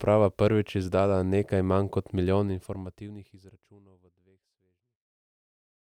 uprava prvič izdala nekaj manj kot milijon informativnih izračunov v dveh svežnjih.